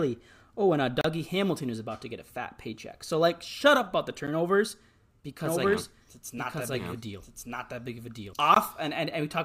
Oh, and uh, Dougie Hamilton is about to get a fat paycheck. So, like, shut up about the turnovers because, like, yeah. it's not that big of a deal. Off, and, and, and we talk